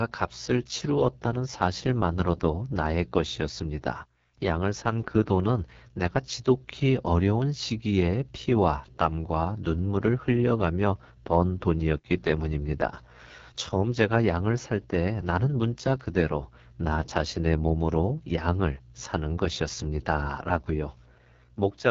값을 치루었다는 사실만으로도 나의 것이었습니다. 양을 산 그 돈은 내가 지독히 어려운 시기에 피와 땀과 눈물을 흘려가며 번 돈이었기 때문입니다. 처음 제가 양을 살 때 나는 문자 그대로 나 자신의 몸으로 양을 사는 것이었습니다. 라고요. 목자가